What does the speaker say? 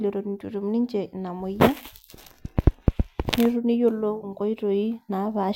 eton itu etum ninche ina moyian, neyiolou inkoitoi napaashie